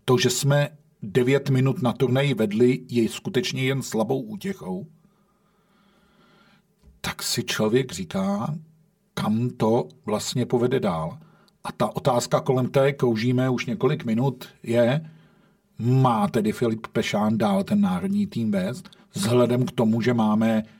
to, že jsme devět minut na turnaji vedli, je skutečně jen slabou útěchou, tak si člověk říká, kam to vlastně povede dál. A ta otázka, kolem té koužíme už několik minut, je, má tedy Filip Pešán dál ten národní tým vést, vzhledem k tomu, že máme